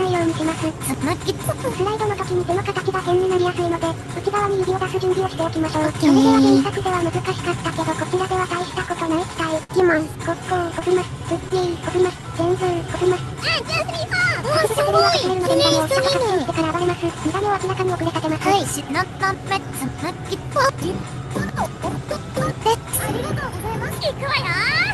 ないようにします。スライドの時に手の形が変になりやすいので、内側に指を出す準備をしておきましょう。それでは原作では難しかったけど、こちらでは大したことない期待。いきます。こっこをこすます。ツッキー、こすます。全部、こすます。あ、ジューい死にすぎるしてから暴れます2番を明らかに遅れさせますためありがとうございますいくわよ走